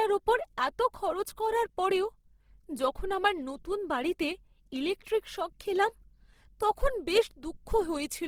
ওপর এতো খরচ করার পরেও যখন আমার নতুন বাড়িতে ইলেকট্রিক শক খেলাম, তখন বেশ দুঃখ হয়েছিল